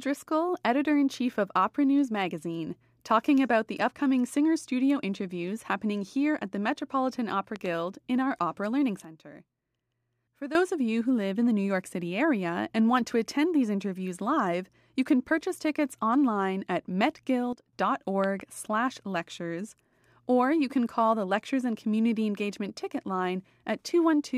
Driscoll, editor in chief of Opera News Magazine talking about the upcoming Singer Studio interviews happening here at the Metropolitan Opera Guild in our Opera Learning Center. For those of you who live in the New York City area and want to attend these interviews live, you can purchase tickets online at metguild.org/lectures or you can call the Lectures and Community Engagement ticket line at